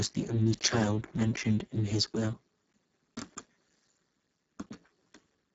the only child mentioned in his will.